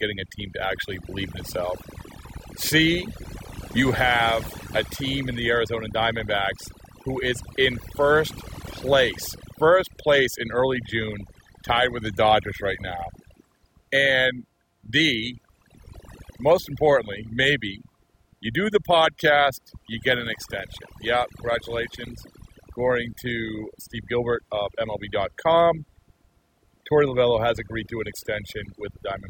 getting a team to actually believe in itself. C, you have a team in the Arizona Diamondbacks who is in first place, first place in early June, tied with the Dodgers right now. And D, most importantly, maybe you do the podcast, you get an extension. Yeah, congratulations. According to Steve Gilbert of MLB.com, Torey Lovullo has agreed to an extension with the